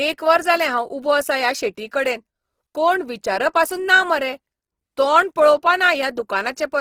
एक वर जालें हांव उबों आसां ह्या शेटीकडेन. कोण विचारपासून ना मरे. तोंड पळोवपा ना ह्या दुकानाचें